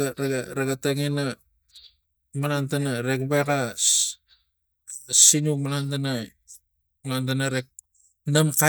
rega tengina malan tana rek vexa sinuk malan tana malan tana rek namexai